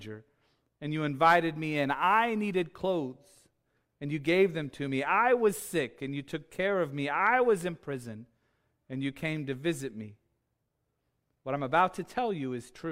and you invited me in. I needed clothes, and you gave them to me. I was sick, and you took care of me. I was in prison, and you came to visit me. What I'm about to tell you is true.